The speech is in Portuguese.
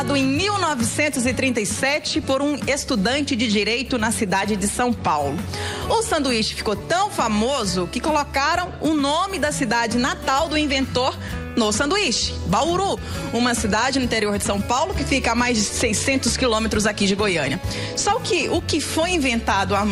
1937 por um estudante de direito na cidade de São Paulo. O sanduíche ficou tão famoso que colocaram o nome da cidade natal do inventor no sanduíche, Bauru, uma cidade no interior de São Paulo que fica a mais de 600 quilômetros aqui de Goiânia. Só que o que foi inventado há